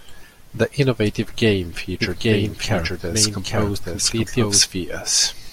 The innovative game featured main characters composed completely of spheres.